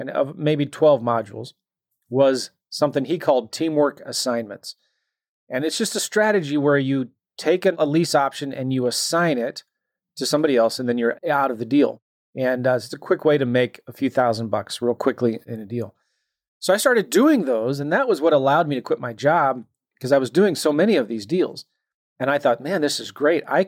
and of maybe 12 modules, was something he called teamwork assignments. And it's just a strategy where you take a lease option and you assign it to somebody else, and then you're out of the deal. And uh, it's a quick way to make a few thousand bucks real quickly in a deal. So I started doing those, and that was what allowed me to quit my job because I was doing so many of these deals. And I thought, man, this is great. I